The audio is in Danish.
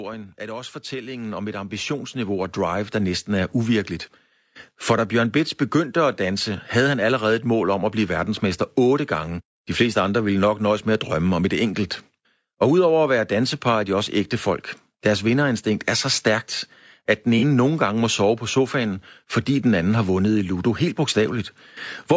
historien, er det også fortællingen om et ambitionsniveau og drive, der næsten er uvirkeligt. For da Bjørn Bits begyndte at danse, havde han allerede et mål om at blive verdensmester otte gange. De fleste andre ville nok nøjes med at drømme om et enkelt. Og udover at være dansepar, er de også ægte folk. Deres vinderinstinkt er så stærkt, at den ene nogle gange må sove på sofaen, fordi den anden har vundet i Ludo, helt bogstaveligt. Hvor